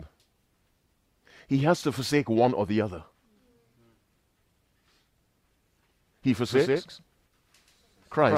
he has to forsake one or the other. He forsakes Christ for a